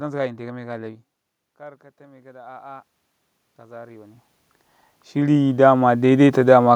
sika yilaka menka lawi karka katame kada aa kaza riwane shiri da ma daidaita dama